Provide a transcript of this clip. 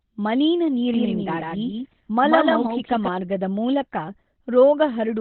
ಮಲೀನ ನೀರಿನಿಂದಾಗಿ ಮಲ-ಮೌಖಿಕ ಮಾರ್ಗದ ಮೂಲಕ ರೋಗ